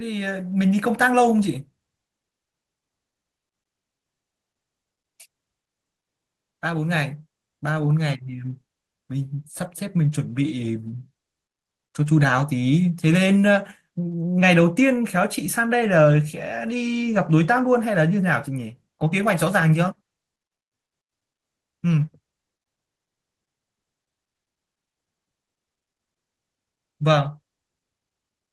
thì ờ, mình đi công tác lâu không chị? Ba bốn ngày. Ba bốn ngày thì mình sắp xếp mình chuẩn bị cho chu đáo tí. Thế nên ờ, ngày đầu tiên khéo chị sang đây là sẽ đi gặp đối tác luôn hay là như nào chị nhỉ? Có kế hoạch rõ ràng chưa? Ừ, vâng.